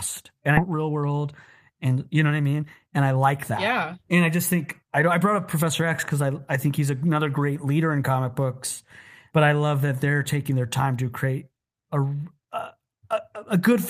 And I real world. And you know what I mean? And I like that. Yeah. And I just think I, I brought up Professor X because I, I think he's another great leader in comic books. But I love that they're taking their time to create a, a, a good